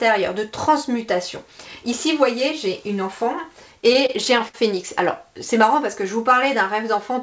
intérieure, de transmutation. Ici, vous voyez, j'ai une enfant et j'ai un phénix. Alors, c'est marrant parce que je vous parlais d'un rêve d'enfant